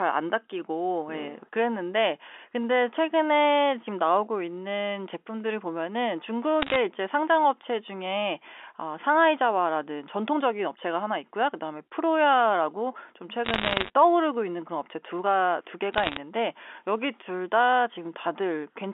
안 닦이고 음. 예, 네. 그랬는데 근데 최근에 지금 나오고 있는 제품들을 보면은 중국의 이제 상장업 업체 중에 어, 상하이자와라는 전통적인 업체가 하나 있고요. 그다음에 프로야라고 좀 최근에 떠오르고 있는 그런 업체 두가 두 개가 있는데 여기 둘 다 지금 다들